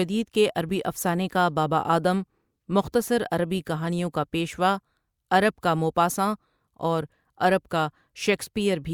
جدید کے عربی افسانے کا بابا آدم، مختصر عربی کہانیوں کا پیشوا، عرب کا موپاساں اور عرب کا شیکسپئیر بھی